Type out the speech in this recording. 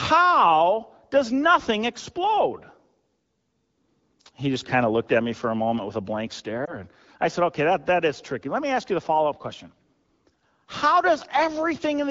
how does nothing explode? He just kind of looked at me for a moment with a blank stare. And I said, Okay, that, that is tricky. Let me ask you the follow up question How does everything in the